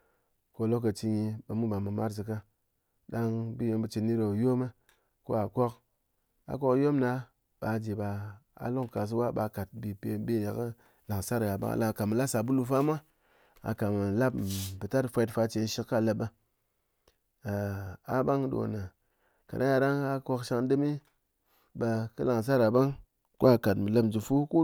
ko lokoci nyi be mu màrmar zaka, ɗang bi ye mu cɨn nyi do yom ko ghá kok, ghá kok yom ɗa ba ghá ji be ghá luk kasuwa be ghá kat nbi bi ye kɨ lang sar ghá be ghá kat me la sabulu fa mwa, ghá kat me la nfutat fwet fa ce shɨk ka lep ah a bang do né kaɗang yaɗang ghá kok sháng dém be kɨ lang sar ghá bang ko ghá kat me lɨp njifu ku